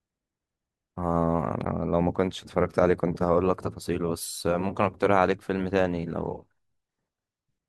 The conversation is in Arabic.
آه أنا لو ما كنتش اتفرجت عليه كنت هقول لك تفاصيله بس آه، ممكن اقترح عليك فيلم تاني لو